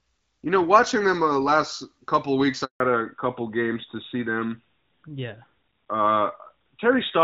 You know, watching them uh, last couple weeks, got a couple games to see them. Yeah. Uh, Terry